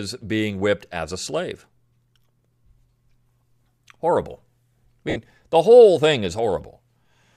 being whipped as a slave. Horrible. I mean, the whole thing is horrible.